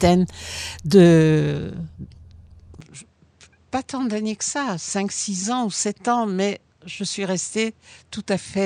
de pas tant d'années que ça, 5-6 ans ou 7 ans, mais je suis restée tout à fait